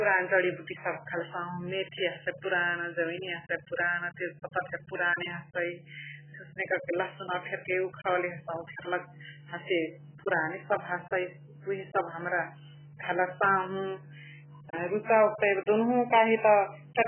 मरचा घल्सइ, कुनुहु लहसुन घल्सइ, कुनुहु पियाजु घल्सइ । हसे कुनुहु दौल बनावे के दहुल यापन सारीरवा कह्देउ बारीयार बनावे के जरिबुटी सखलक यब जवैन सभ घल्सइ बेरिया नुन घल्सइ